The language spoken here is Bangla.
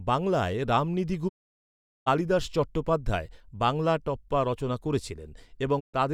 বাংলায় রামনিধি কালিদাস চট্টোপাধ্যায় বাংলা টপ্পা রচনা করেছিলেন এবং তাদের